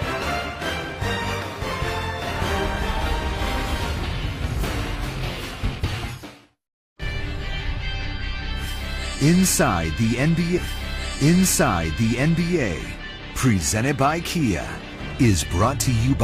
Inside the NBA, presented by Kia is brought to you